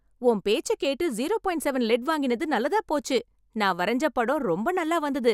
உன் பேச்சக் கேட்டு ஜீரோ பாயிண்ட் செவன் லெட் வாங்கினது நல்லதா போச்சு. நான் வரைஞ்சப் படம் ரொம்ப நல்லா வந்துது.